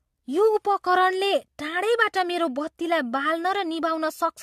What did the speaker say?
यो उपकरणले टाढैबाट मेरो बत्तीलाई बाल्न र निभाउन सक्छ